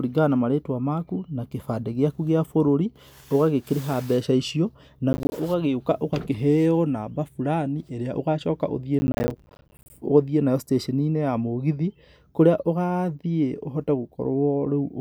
kũringana na marĩtwa maku na gĩbandĩ gĩaku gĩa bũrũri, ũgagĩkĩrĩha mbeca icio, nagwo ũgagĩoka ũgakĩheyo namba furani ĩria ũgagĩcoka ũthiĩ nayo, ũthiĩ nayo, citatoninĩ ya mũgithi, kuria ũgathiĩ ũhote gũkorwo rĩu